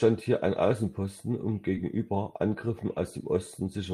stand hier ein Außenposten, um gegenüber Angriffen aus dem Osten sicher